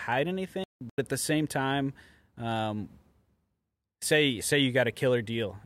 hide anything, at the same time, um, say say you got a killer deal